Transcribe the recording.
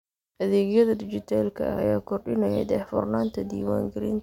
Adeegyada dijitaalka ah ayaa kordhinaya daahfurnaanta diiwaangelinta.